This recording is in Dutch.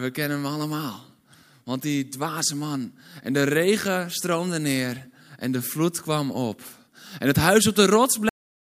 we kennen hem allemaal. Want die dwaze man. En de regen stroomde neer. En de vloed kwam op. En het huis op de rots bleef